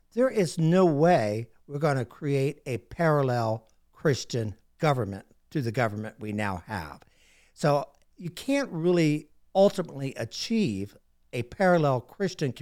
there is no way we're going to create a parallel Christian government to the government we now have. So you can't really ultimately achieve a parallel Christian